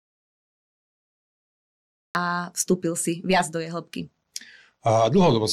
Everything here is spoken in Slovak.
a vstúpil si viac do jej hĺbky? A dlhodobo